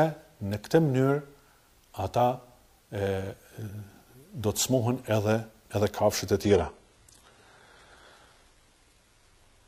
në këtë mënyrë ata e do të smuhën edhe edhe kafshët e tjera.